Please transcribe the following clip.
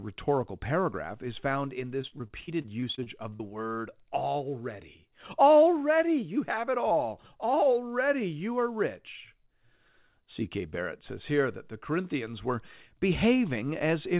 rhetorical paragraph is found in this repeated usage of the word already. Already you have it all. Already you are rich. C.K. Barrett says here that the Corinthians were behaving as if